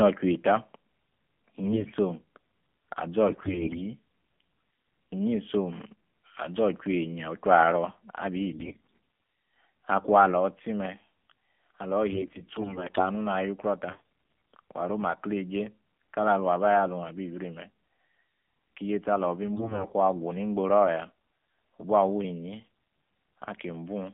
notcha eta myi'som, azi otuaeri, inyi'sen ozo’ tchu enyi otna'ro, abibi aku alor sime, alor awiyetsi tsung me ka muna yikuro ta, warom akleje, kalung aba yo alung abi bri me! ki' yetsi alor bi Asime akung anbu ningbornoya, wu ba wunyi akinbung,